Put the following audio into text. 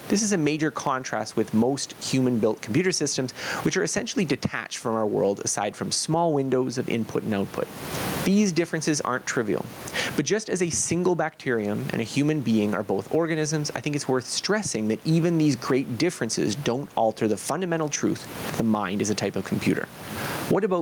This is a major contrast with most human built computer systems, which are essentially detached from our world aside from small windows of input and output. These differences aren't trivial. But just as a single bacterium and a human being are both organisms, I think it's worth stressing that even these great differences don't alter the fundamental truth that the mind is a type of computer. What about